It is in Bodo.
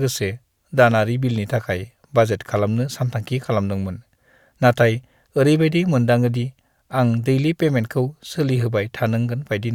लोगोसे दानारि बिलनि थाखाय बाजेट खालामनो सानथांखि खालामदोंमोन, नाथाय ओरैबायदि मोनदाङोदि आं डैलि पैमेन्टखौ सोलिहोबाय थानांगोन बायदि